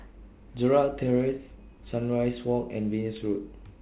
Gerald Terrace Sunrise Walk and Venus Road